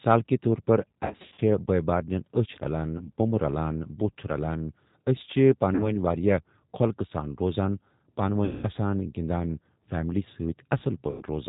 مِثال کے طور پَر اَسہِ چھِ بٲےبارنٮ۪ن أچھ رَلان بُمہٕ رَلان بُتھ رَلان أسۍ چھِ پانہٕ ؤنۍ واریاہ خۄلقہٕ سان روزان پانہٕ ؤنۍ اَسان گِنٛدان فیملی سۭتۍ اَصٕل پٲٹھۍ روزان۔